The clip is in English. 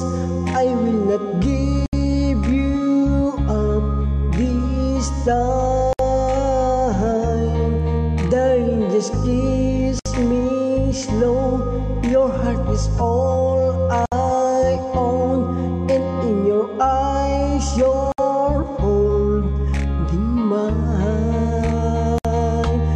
I will not give you up this time. Darling, just kiss me slow. Your heart is all I own, and in your eyes, you're holding mine,